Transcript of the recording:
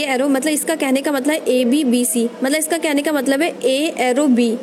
arrow मतलब इसका कहने का मतलब ए बी बी सी मतलब इसका कहने का मतलब है ए एरो बी